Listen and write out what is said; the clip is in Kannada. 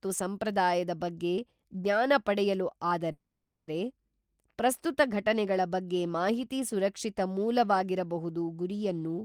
ಸಂಪ್ರದಾಯದ ಬಗ್ಗೆ ಜ್ಞಾನ ಪಡೆಯಲು ಆದರೆ ಪ್ರಸ್ತುತ ಘಟನೆಗಳ ಬಗ್ಗೆ ಮಾಹಿತಿ ಸುರಕ್ಷಿತ ಮೂಲವಾಗಿರಬಹುದು ಗುರಿಯನ್ನು